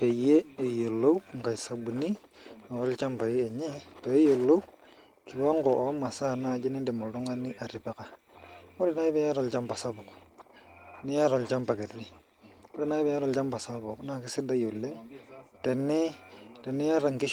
peyie eyiolou inkaisabuni olchambai lenye, peyiolou kiwango omasaa naji nidim oltung'ani atipika. Ore nai piata olchamba sapuk, niata olchamba kiti, ore nai piata olchamba sapuk na kesidai oleng teniata nkishu